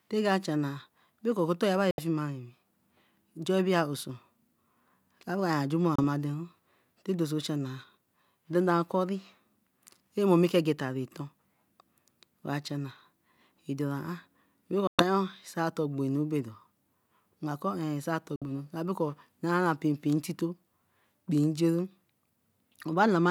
yai ka channah bekor oku otoh bae fima me, njor ra fie oso. Dane a kori regetta nton. Wa channa, ekpee doraen, ntano satogbonu. Ma kor nsator gbo enu berebekor apinpin ntito, kpii njeru. Eba lama